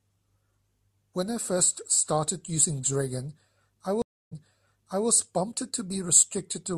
When I first started using Dragon, I was bummed to be restricted to